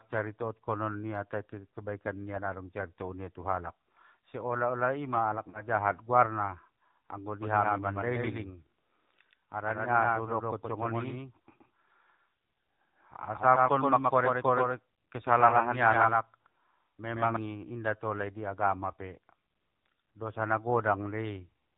carito okko non nia tai ke- kebaikan nia ngga dong i carito on ia tu halak, seolah olah ima alak najahat guarna, anggo dihami mandailing, harani aha so udokkon congoni, asalkon mangkorek korek kesalahan ni halak, memang i! Inda tola i agama pe, dosa nagodang dei,